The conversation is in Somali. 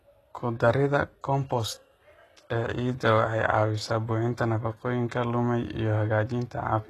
Ku darida compost ee ciidda waxay caawisaa buuxinta nafaqooyinka lumay iyo hagaajinta